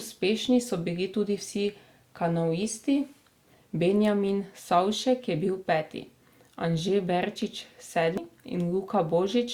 uspešni so bili tudi vsi kanuisti, Benjamin Savšek je bil peti, Anže Berčič sedmi in Luka Božič